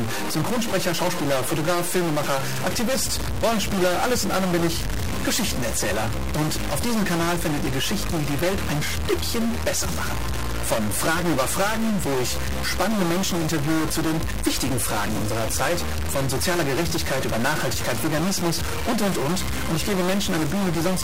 Synchronsprecher, Schauspieler, Fotograf, Filmemacher, Aktivist, Rollenspieler, alles in allem bin ich Geschichtenerzähler. Und auf diesem Kanal findet ihr Geschichten, die die Welt ein Stückchen besser machen. Von Fragen über Fragen, wo ich spannende Menschen interviewe zu den wichtigen Fragen unserer Zeit, von sozialer Gerechtigkeit über Nachhaltigkeit, Veganismus und, und, und. Und ich gebe Menschen eine Bühne, die sonst